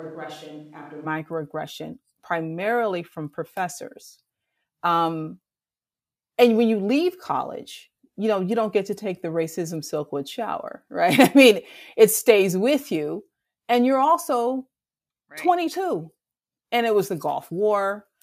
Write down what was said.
microaggression after microaggression, primarily from professors. Um, and when you leave college, you know, you don't get to take the racism silkwood shower, right? I mean, it stays with you. And you're also right. 22. And it was the Gulf War.